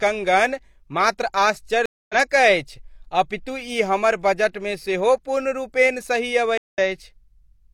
कङ्गन मात्र आश्चर्यजनक अछिअछि अपितु ई हमर बजटमे सेहो पूर्णरूपेण सही अबैत अछि।